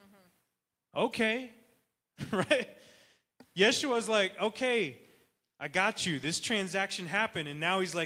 Mm-hmm. Okay, right? Yeshua's like, okay, I got you. This transaction happened. And now he's like,